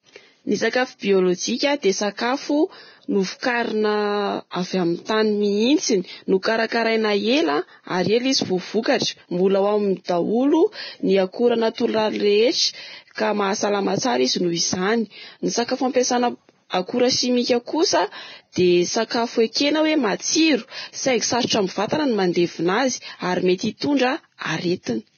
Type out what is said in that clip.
Ny sakafo biolojika dia sakafo novokarina avy amin'ny tany mihitsiny. Nokarakaraina ela, ary ela izy vao vokatra. Mbola ao aminy daholo ny akora natolaly rehetra, ka mahasalama tsara izy noho izany. Ny sakafo ampiasana akora simika kosa de sakafo ekena hoe matsiro saingy sarotra amin'ny vatana ny mandevona azy ary mety hitondra aretina.